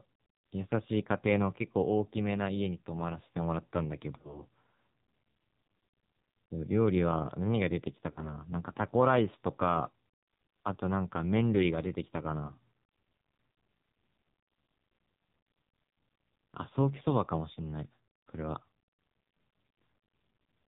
優しい家庭の結構大きめな家に泊まらせてもらったんだけど、料理は何が出てきたななんかタコライスとか、あとなんか麺類が出てきたかな。あ、ソーキそばかもしんない。それは。